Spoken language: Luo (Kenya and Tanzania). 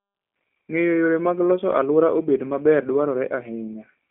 Ng'eyo yore mag loso alwora obed maber dwarore ahinya.